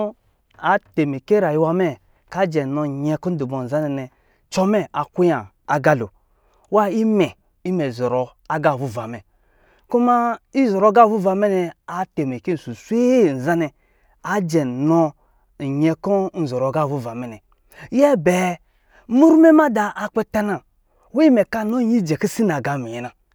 atemece rayuwa mɛ kajɛ nɔ nyɛ kɔ dubɔ nza nɛ nɛ cɔmɛ akuwan aga lo nwa imɛ imɛ zɔrɔ aga vuva mɛ kuma izɔrɔ aga vun amɛ nɛ atemi ce susee aje nɔ nyɛ kɔ nzɔrɔ aga vuva mɛ nɛ. Nyɛ bɛɛ mru hiɛ mada akpɛ tanan imɛ kanni nyɛ ijɛ kisi naga minyɛ na